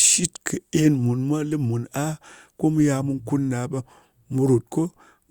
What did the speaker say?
shit en mun ma li mun a ko mu yal mu kun a ɓan. Mur ok ko